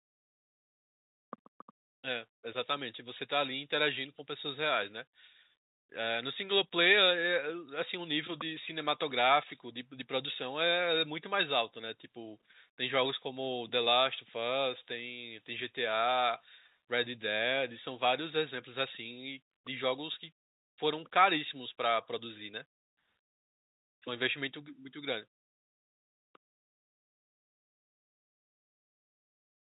é, exatamente. Você tá ali interagindo com pessoas reais, né? É, no single player, é, é, assim, o nível de cinematográfico, de, de produção é é muito mais alto, né? Tipo, tem jogos como The Last of Us, tem, tem GTA, Red Dead, são vários exemplos assim de jogos que foram caríssimos pra produzir, né? Foi um investimento muito grande.